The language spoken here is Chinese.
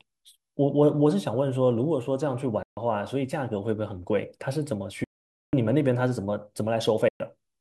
我我我是想问说，如果说这样去玩话，所以价格会不会很贵？它是怎么去，你们那边它是怎么怎么来收费的？